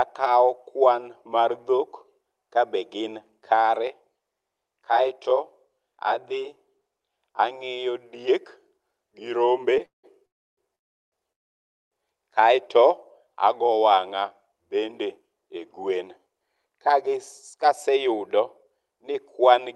akawo kwan mar dhok ka be gin kare. Kaeto adhi ang'iyo diek gi rombe kaeto ago wang'a bende e gwen. Kaseyudo ni kwan